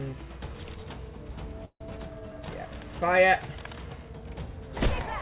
Yeah, fire.